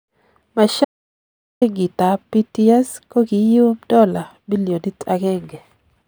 Mashabik benkit tab BTS kokiyum dola millionit agenge.